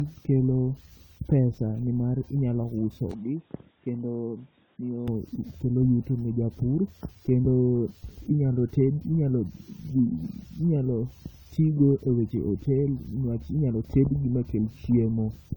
kelo pesa nimar inyalo uso gi kendo kelo yuto ne japur kendo inyalo ti go e weche hotel ni wach inyalo ted gi ma kel chiemo.